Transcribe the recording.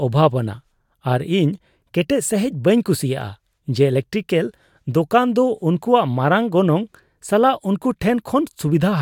ᱚᱵᱷᱟᱵᱽ ᱟᱱᱟᱜ, ᱟᱨ ᱤᱧ ᱠᱮᱴᱮᱡ ᱥᱟᱹᱦᱤᱡ ᱵᱟᱹᱧ ᱠᱩᱥᱤᱭᱟᱜᱼᱟ ᱡᱮ ᱤᱞᱮᱠᱴᱨᱤᱠᱮᱞ ᱫᱚᱠᱟᱱ ᱫᱚ ᱩᱱᱠᱩᱭᱟᱜ ᱢᱟᱨᱟᱝ ᱜᱚᱱᱚᱝ ᱥᱟᱞᱟᱜ ᱩᱱᱠᱩ ᱴᱷᱮᱱ ᱠᱷᱚᱱ ᱥᱩᱵᱤᱫᱷᱟ